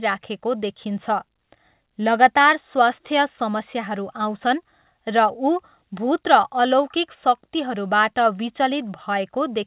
राखेको देखिन्छ, लगातार स्वास्थ्य समस्याहरू आउँछन्, र उ भूत र अलौकिक शक्तिहरूबाट विचलित भएको